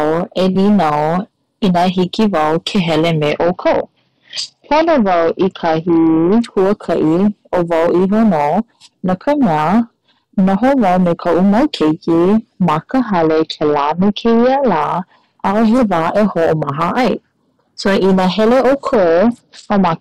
e ninau ina hiki wau ke hele me ʻoukou Pono wau i kahi huakaʻi, o wau iho no, no ka mea noho wau me kaʻu mau keiki ma ka hale kēla me kēia lā. ʻaʻohe wa e hoʻomaha ai, "so" ina hele ʻoukou mamake